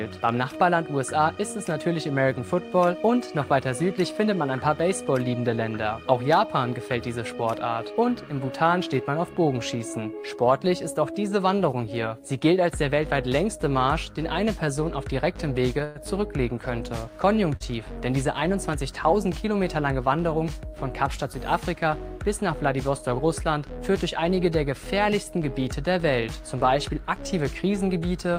gilt. Beim Nachbarland USA ist es natürlich American Football und noch weiter südlich findet man ein paar Baseball-liebende Länder. Auch Japan Japan gefällt diese Sportart und in Bhutan steht man auf Bogenschießen. Sportlich ist auch diese Wanderung hier. Sie gilt als der weltweit längste Marsch, den eine Person auf direktem Wege zurücklegen könnte. Konjunktiv, denn diese 21.000 Kilometer lange Wanderung von Kapstadt Südafrika bis nach Wladivostok Russland führt durch einige der gefährlichsten Gebiete der Welt, zum Beispiel aktive Krisengebiete